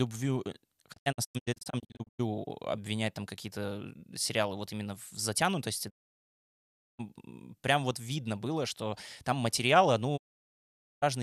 люблю, э, Хотя я на самом деле сам не люблю обвинять там какие-то э, сериалы вот именно в затянутости, прям, прям вот видно было, что там материала, ну, полнометражный